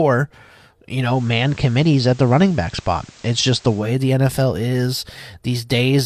you know, man committees at the running back spot. It's just the way the NFL is these days